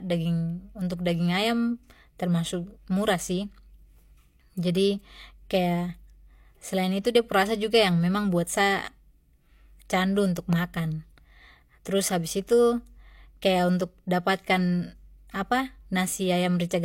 daging untuk daging ayam termasuk murah sih, jadi kaya selain itu de pu rasa juga yang memang buat sa candu untuk makan trus habis itu kaya untuk dapatkan nasi rica